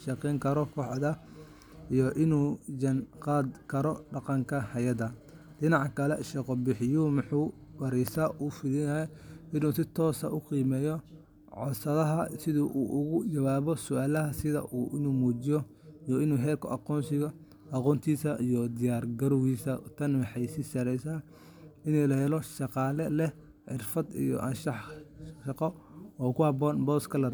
shaqeyn karo kooxda iyo inuu la jaan qaadi karo dhaqanka hay’adda. Dhinaca kale, shaqo-bixiyuhu wuxuu wareysiga uga faa’iidaystaa in uu si toos ah u qiimeeyo codsadaha: sida uu uga jawaabo su’aalaha, sida uu isu muujiyo, iyo heerka aqoontiisa iyo diyaar-garowgiisa. Tani waxay u sahlaysaa in la helo shaqaale leh xirfado iyo anshax shaqo oo ku habboon booska la